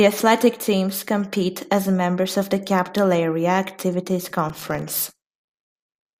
athletic teams compete as members of the Capital Area Activities Conference.